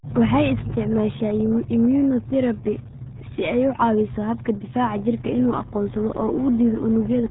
Waxay isticmaashaa immunotherapy si ay uga caawiso habka difaaca jirka inuu aqoonsado oo uu diido unugyada